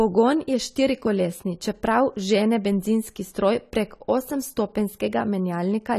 Pogon je štirikolesni, čeprav žene bencinski stroj prek osemstopenjskega menjalnika